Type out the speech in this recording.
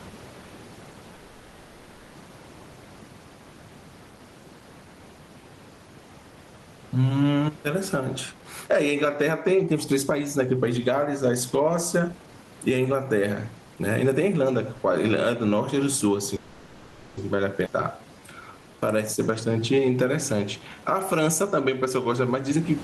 Hum, interessante. É, e a Inglaterra tem, tem os três países, né? Que é o país de Gales, a Escócia e a Inglaterra, né? Ainda tem a Irlanda, que quase- Irlanda do Norte e do Sul, assim, que vale a pena visitar. Parece ser bastante interessante. A França também o pessoal gosta, mas dizem que,